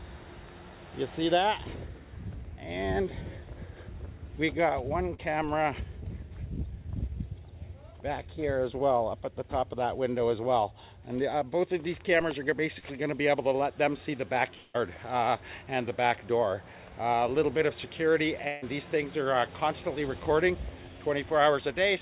You see that? And we got one camera back here as well up at the top of that window as well and the, uh, both of these cameras are basically going to be able to let them see the backyard uh, and the back door uh, a uh, little bit of security and these things are uh, constantly recording 24 hours a day